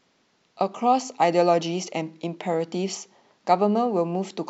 across ideologies and imperatives governments will move to